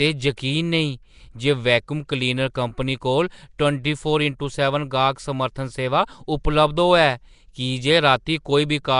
ते जकीन नेईं जे वैक्यूम क्लीनर कंपनी कोल टवंटी फ़ोर इंटू सैबन गाह्क समर्थन सेवा उपलब्ध होऐ की जे रातीं कोई बी काल